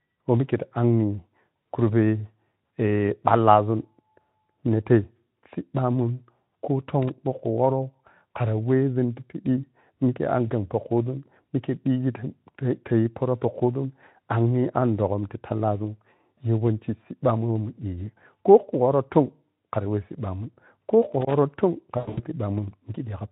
weh mikhel ta angho eh kurbe eh ballazun nite cibbamun khoton ɓohkhu woro kari wehzun ti pidi mikhe an ghan pokuzun mikhe dighi ta tataya poro pokuzun angye an doghou ti tallazun yawanci cibbamu weh mun ɓighi ko khu woro ton kari weh ciɓɓamu ko khu moroton khari weh cibbamu mikhe